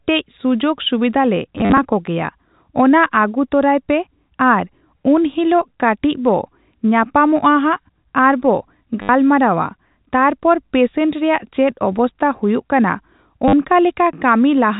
ᱢᱤᱜᱴᱮᱡ ᱥᱩᱡᱳᱜᱽ ᱥᱩᱵᱤᱫᱟᱞᱮ ᱮᱢᱟ ᱠᱚᱜᱮᱭᱟ, ᱚᱱᱟ ᱟᱜᱩ ᱛᱚᱨᱟᱭ ᱯᱮ ᱟᱨ ᱩᱱᱦᱤᱞᱚᱜ ᱠᱟᱴᱤᱪ ᱵᱚ ᱧᱟᱧᱯᱟᱢᱚᱜᱼᱟ ᱦᱟᱸᱜ ᱟᱨ ᱵᱚ ᱜᱟᱞᱢᱟᱨᱟᱣᱟ ᱛᱟᱯᱚᱨ ᱯᱮᱥᱮᱱᱴ ᱨᱮᱭᱟᱜ ᱪᱮᱫ ᱚᱵᱚᱥᱛᱟ ᱦᱩᱭᱩᱜ ᱠᱟᱱᱟ ᱚᱱᱠᱟ ᱞᱮᱠᱟ ᱠᱟᱹᱢᱤ ᱞᱟᱦᱟ